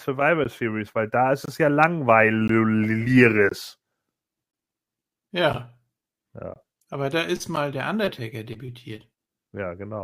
Survivor Series, weil da ist es ja langweilig. Ja. Ja. Aber da ist mal der Undertaker debütiert. Ja, genau.